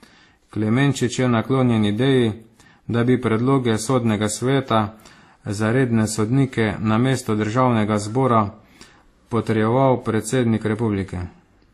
Klemenčič je naklonjen ideji, da bi predloge sodnega sveta za redne sodnike namesto državnega zbora potrjeval predsednik republike.